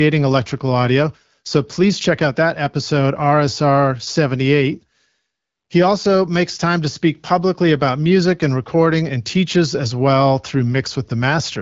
creating electrical audio, so please check out that episode, RSR 78. He also makes time to speak publicly about music and recording and teaches as well through Mix with the Masters.